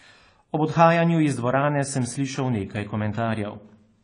Ob odhajanju iz dvorane sem slišal nekaj komentarjev.